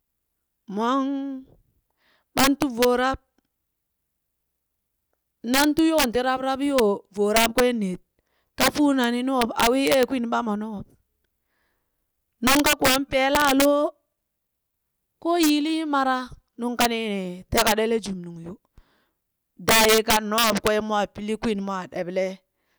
mon, ɓan tu voo raab nan tu yoon ti rab- rab yoo voo rab kween ned, ta fuuna ni noob, awii ee kwin ɓa mo nob. Nungkakoo pelaa loo ko yiili yi mara nungkanii te ka ɗeele jumnung yo, daa ye ka nob kwaa mwaa pili kwin mwaa neble